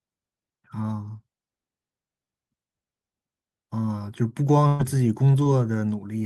啊。啊，就不光是自己工作的努力，